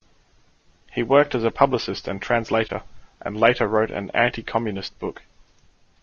He worked as a publicist and translator and later wrote an anti-communist book.